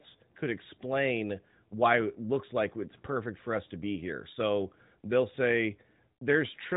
could explain why it looks like it's perfect for us to be here so they'll say there's